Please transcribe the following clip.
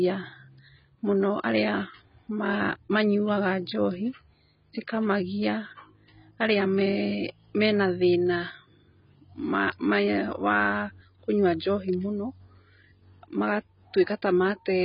mũno arĩa manyuaga njohi cikamagia arĩa mena thĩna wa kunyua njohi mũno magatuĩka ta mate